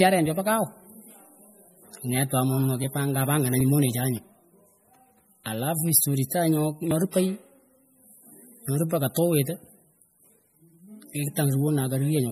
isharan chopah kawh kanget pah moningah kepah kapanganan nyuh monechaenyuh alafu historih tagh nyo kipaey nyoh ripah katuwit kikihtang ruwon nyan karuyah nyop